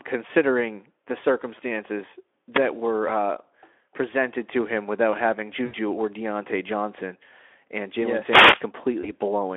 considering the circumstances that were uh, presented to him without having Juju or Diontae Johnson. And Jaylen yeah. Samuels completely blowing,